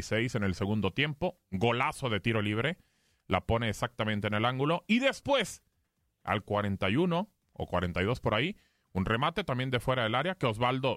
26 en el segundo tiempo, golazo de tiro libre, la pone exactamente en el ángulo y después al 41 o 42 por ahí, un remate también de fuera del área que Osvaldo